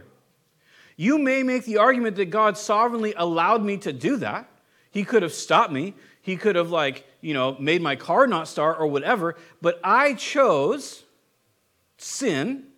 You may make the argument that God sovereignly allowed me to do that. He could have stopped me. He could have, like, you know, made my car not start or whatever. But I chose sin.